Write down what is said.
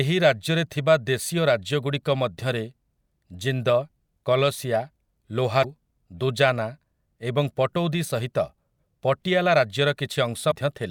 ଏହି ରାଜ୍ୟରେ ଥିବା ଦେଶୀୟ ରାଜ୍ୟଗୁଡ଼ିକ ମଧ୍ୟରେ ଜିନ୍ଦ, କଲସିଆ, ଲୋହାରୁ, ଦୁଜାନା ଏବଂ ପଟୌଦି ସହିତ ପଟିଆଲା ରାଜ୍ୟର କିଛି ଅଂଶ ମଧ୍ୟ ଥିଲା